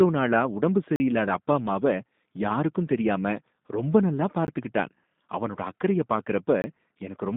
நாளா உடம்பு சரியில்லாத அப்பா அம்மாவ யாருக்கும் தெரியாம ரொம்ப நல்லா பார்த்துக்கிட்டான். அவனோட அக்கறையை பாக்கறப்ப எனக்கு